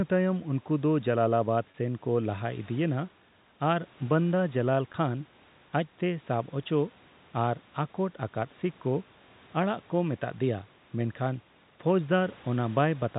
ᱛᱟᱭᱚᱢ ᱩᱱᱠᱩ ᱫᱚ ᱡᱟᱞᱟᱞᱟᱵᱟᱫ ᱥᱮᱱ ᱠᱚ ᱞᱟᱦᱟ ᱤᱫᱤᱭᱮᱱᱟ ᱟᱨ ᱵᱟᱱᱫᱟ ᱡᱟᱞᱟᱞ ᱠᱷᱟᱱ ᱟᱡᱛᱮ ᱥᱟᱵᱽ ᱚᱪᱚᱜ ᱟᱨ ᱟᱴᱚᱠ ᱟᱠᱟᱫ ᱥᱤᱠᱷ ᱠᱚ ᱟᱲᱟᱜ ᱠᱚ ᱢᱮᱛᱟ ᱫᱮᱭᱟ, ᱢᱮᱱᱠᱷᱟᱱ ᱯᱷᱳᱣᱡᱫᱟᱨ ᱚᱱᱟ ᱵᱟᱭ ᱵᱟᱛᱟᱣ